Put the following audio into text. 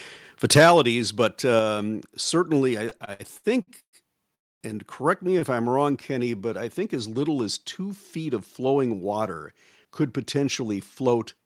fatalities, but um, certainly I, I think and correct me if I'm wrong, Kenny, but I think as little as two feet of flowing water could potentially float